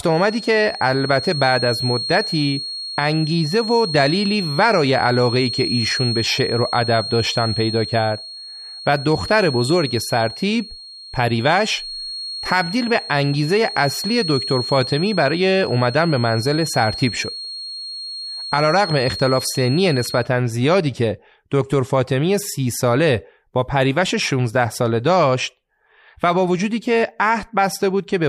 آمدی که البته بعد از مدتی انگیزه و دلیلی ورای علاقه ای که ایشون به شعر و ادب داشتن پیدا کرد و دختر بزرگ سرتیب پریوش تبدیل به انگیزه اصلی دکتر فاطمی برای اومدن به منزل سرتیب شد. رقم اختلاف سنی نسبتا زیادی که دکتر فاطمی سی ساله با پریوش 16 ساله داشت و با وجودی که عهد بسته بود که به